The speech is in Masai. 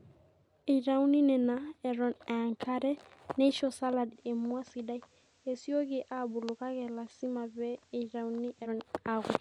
eitauni nena eton aankera neisho salad emwa sidai. esioki aabulu kake lasima pee eitauni eton